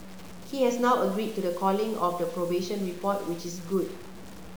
he has now agreed to the calling of the probation report which is good